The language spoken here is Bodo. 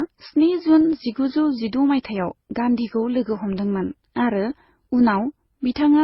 स्नि जून जिगुजौ जिद' मायथाइयाव गांधीखौ लोगो हमदोंमोन आरो उनाव बिथाङा